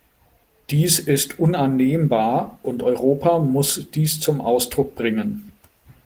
Dies ist unannehmbar, und Europa muss dies zum Ausdruck bringen.